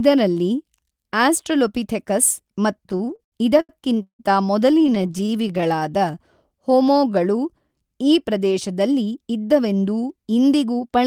ಇದರಲ್ಲಿ ಆಸ್ಟೃಲೊಪಿಥೆಕಸ್ ಮತ್ತು ಇದಕ್ಕಿಂತ ಮೊದಲಿನ ಜೀವಿಗಳಾದ ಹೊಮೊ ಗಳು ಈ ಪ್ರದೇಶದಲ್ಲಿ ಇದ್ದವೆಂದೂ ಇಂದಿಗೂ